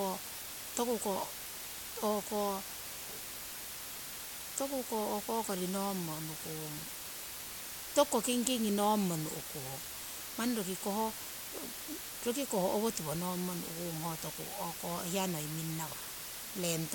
nú kung toku ko king king kite, kori howokwo nohmo núkung ho pian